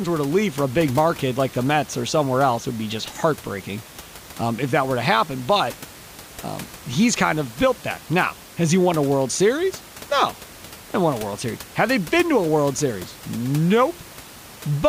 were to leave for a big market like the Mets or somewhere else, it would be just heartbreaking um, if that were to happen. But um, he's kind of built that. Now, has he won a World Series? No, And won a World Series. Have they been to a World Series? Nope.